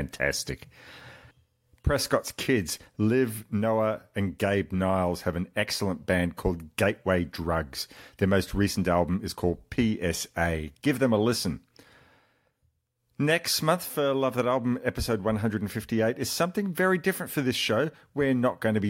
fantastic. Prescott's kids, Liv, Noah, and Gabe Niles, have an excellent band called Gateway Drugs. Their most recent album is called PSA. Give them a listen. Next month for Love That Album, episode 158, is something very different for this show. We're not going to be